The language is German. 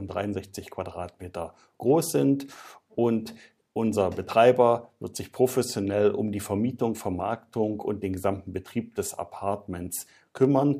63 Quadratmeter groß sind und unser Betreiber wird sich professionell um die Vermietung, Vermarktung und den gesamten Betrieb des Apartments kümmern,